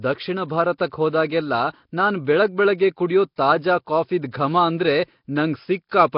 ದಕ್ಷಿಣ ಭಾರತಕ್ ಹೋದಾಗೆಲ್ಲ ನಾನ್ ಬೆಳಗ್ಬೆಳಗ್ಗೆ ಕುಡ್ಯೋ ತಾಜಾ ಕಾಫಿದ್ ಘಮ ಅಂದ್ರೆ ನಂಗ್ ಸಿಕ್ಕಾಪಟ್ಟೆ